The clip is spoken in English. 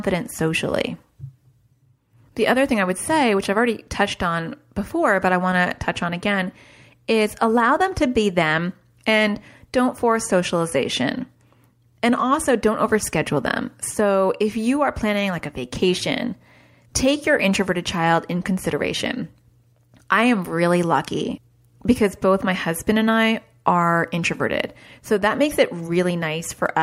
confidence socially. The other thing I would say, which I've already touched on before, but I want to touch on again, is allow them to be them and don't force socialization. And also don't overschedule them. So if you are planning like a vacation, take your introverted child in consideration. I am really lucky because both my husband and I are introverted. So that makes it really nice for